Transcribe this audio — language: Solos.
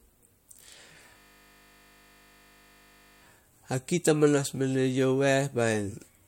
Hakit amanas men e youh eh, bain